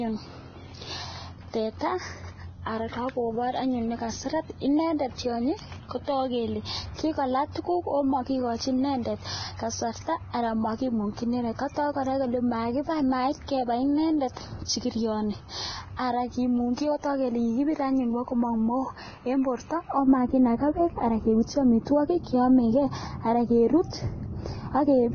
sigiriet al kakobor kole kaseret ine tionyi kotok kele kikola tuguk amokikochin inendet kasarta anan kimukyin inendet makibai mait kebai inendet sigirioni ara kimungjin ketoi kele kikibir any kotinye mook eng borto amakinaka beek anan keuchi amitwokik anan kerut akepit